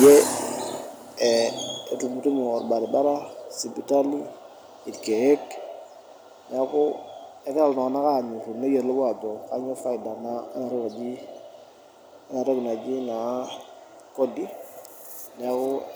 itumtumu orbaribara, sipitali, irkeek neeku kegira iltunganak anyoru neyiolo ajo kainyo faida ena toki naji kodi .Neeku